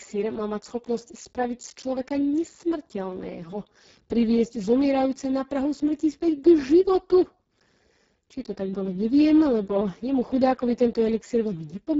elixír mal mať schopnosť spraviť z človeka nesmrteľného, priviesť zomierajúce na prahu smrti späť k životu či to tak bolo, neviem, lebo jemu chudákovi tento elixír veľmi